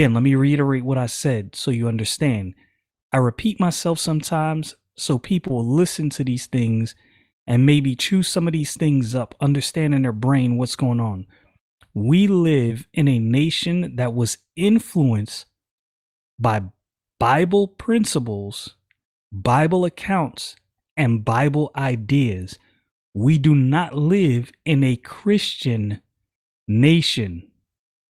let me reiterate what i said so you understand i repeat myself sometimes so people will listen to these things and maybe chew some of these things up, understand in their brain what's going on. We live in a nation that was influenced by Bible principles, Bible accounts, and Bible ideas. We do not live in a Christian nation,